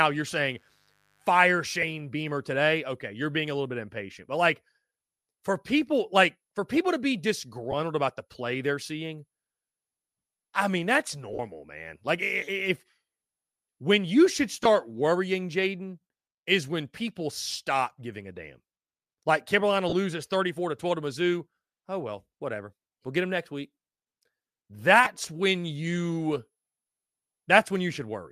you're saying fire Shane Beamer today, okay, you're being a little bit impatient. But like for people, like for people to be disgruntled about the play they're seeing, I mean, that's normal, man. Like if when you should start worrying, Jaden, is when people stop giving a damn. Like Carolina loses 34 to 12 to Mizzou. Oh well, whatever. We'll get him next week. That's when you that's when you should worry.